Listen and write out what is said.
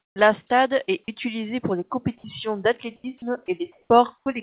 La stade est utilisé pour les compétitions d'athlétisme et les sports